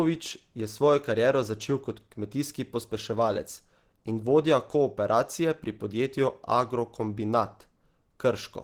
Bogovič je svojo kariero začel kot kmetijski pospeševalec in vodja kooperacije pri podjetju Agrokombinat Krško.